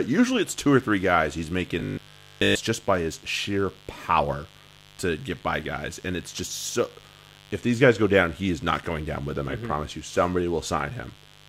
usually it's two or three guys he's making miss just by his sheer power to get by guys. And it's just so. If these guys go down, he is not going down with them. Mm-hmm. I promise you, somebody will sign him.